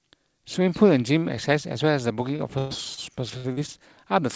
swimming pool and gym access as well as the booking of sports are the